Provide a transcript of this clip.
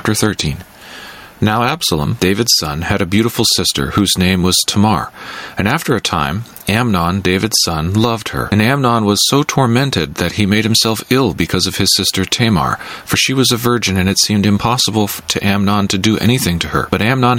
13. Now Absalom, David's son, had a beautiful sister whose name was Tamar. And after a time, Amnon, David's son, loved her, and Amnon was so tormented that he made himself ill because of his sister Tamar, for she was a virgin and it seemed impossible to Amnon to do anything to her. But Amnon